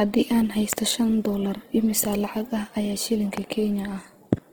Haddii aan haysto shan doollar, imisa lacag ah ayaa shilinka Kenya ah?